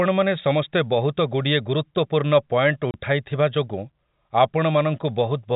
ଆପଣମାନେ ସମସ୍ତେ ବହୁତଗୁଡ଼ିଏ ଗୁରୁତ୍ୱପୂର୍ଣ୍ଣ ପଏଣ୍ଟ ଉଠାଇଥିବା ଯୋଗୁଁ ଆପଣମାନଙ୍କୁ ବହୁତ